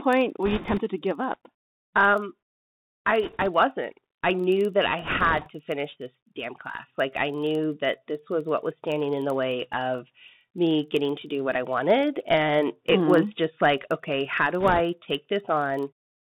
point were you tempted to give up? Um, I I wasn't. I knew that I had to finish this damn class. Like I knew that this was what was standing in the way of me getting to do what I wanted. And it mm-hmm. was just like, okay, how do I take this on?